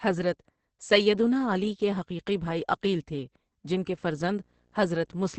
حضرت سیّدناعلی کے حقیقی بھائی عقیل تھے جن کےفرزند حضرت مسلم